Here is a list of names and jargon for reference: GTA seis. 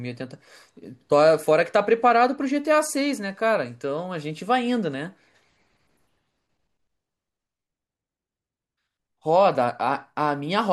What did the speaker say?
1080. Tô- Fora que tá preparado pro G T A seis, né, cara? Então a gente vai indo, né? Roda, a, a minha